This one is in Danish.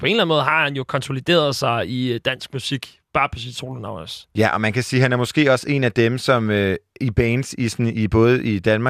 på en eller anden måde har han jo konsolideret sig i øh, dansk musik bare på sit solonavn også. Ja, og man kan sige, at han er måske også en af dem, som øh, i bands, i, sådan, i både i Danmarks